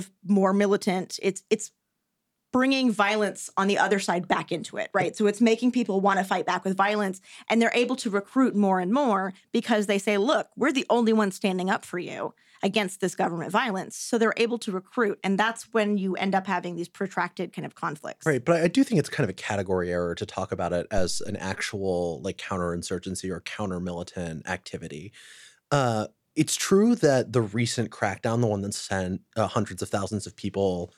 of more militant, it's it's bringing violence on the other side back into it, right? So it's making people want to fight back with violence. And they're able to recruit more and more because they say, look, we're the only ones standing up for you against this government violence. So they're able to recruit. And that's when you end up having these protracted kind of conflicts. Right. But I do think it's kind of a category error to talk about it as an actual like counterinsurgency or counter militant activity. Uh, it's true that the recent crackdown, the one that sent uh, hundreds of thousands of people